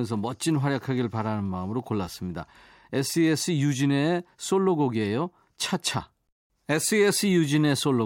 멋진 활약하길 바라는 마음으로 골랐습니다. SES e 유진의 솔로곡이에요. 차차. SES e 유진의